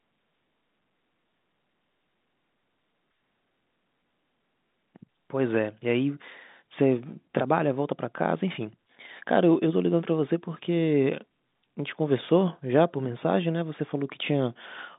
Pois é. E aí você trabalha, volta pra casa, enfim. Cara, eu, eu tô ligando pra você porque a gente conversou já por mensagem, né? Você falou que tinha